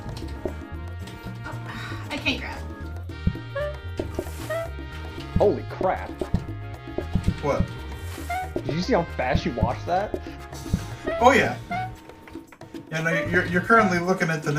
crap. What? Did you see how fast you watched that? Oh yeah. Yeah, no, you're, you're currently looking at the